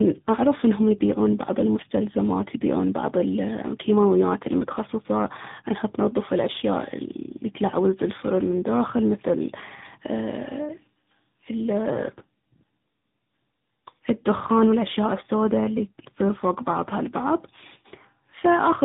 اعرف انهم يبيعون بعض المستلزمات يبيعون بعض الكيماويات المتخصصة انها تنظف الأشياء التلعوز الفرن من داخل مثل الدخان والأشياء السودة اللي تصير فوق بعضها البعض فآخذهم